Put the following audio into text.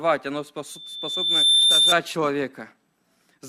оно способно уничтожать человека.